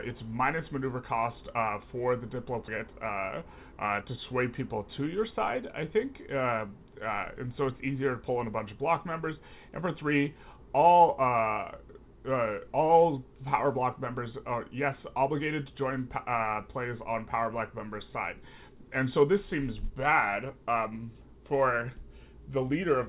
it's minus maneuver cost for the Diplo play target to sway people to your side, I think. and so it's easier to pull in a bunch of block members. And for three, all uh, all Power Block members are, yes, obligated to join uh, plays on Power Block members' side. And so this seems bad um, for the leader of